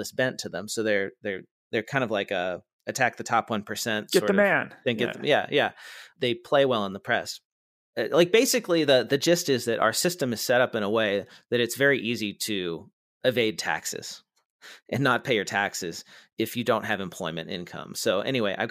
bent to them. So they're they're they're kind of like a attack the top 1%. Get the man. Think yeah. The, yeah, yeah. They play well in the press. Uh, like basically the the gist is that our system is set up in a way that it's very easy to evade taxes and not pay your taxes if you don't have employment income. So, anyway, I've